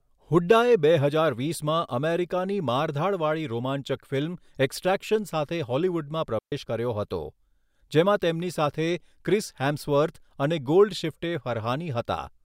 હુડ્ડાએ બે હજાર વીસમાં અમેરિકાની મારધાડવાળી રોમાંચક ફિલ્મ એક્સટ્રેક્શન સાથે હોલિવૂડમાં પ્રવેશ કર્યો હતો, જેમાં તેમની સાથે ક્રિસ હેમ્સવર્થ અને ગોલ્ડશિફ્ટે ફરહાની હતા.